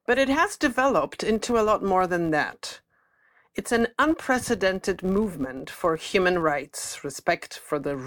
But it has developed into a lot more than that. It's an unprecedented movement for human rights, respect for the